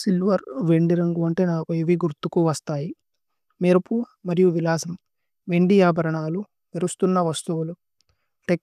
Silver വേന് ദിരന്ഗു അന്തേന് അകയി വി ഗുരുത്കു। വസ്ഥയി മേരുപു മരിയു വിലസമ് വേന്ദി। അപരനലു വിരുസ്തുന്ന വസ്ഥുവലു